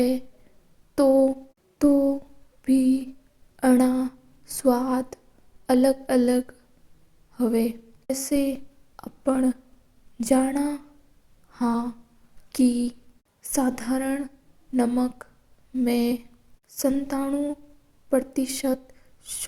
बे अलग अलग हवा। जसा के सादरन नमक मा सत्तानवें प्रतिशत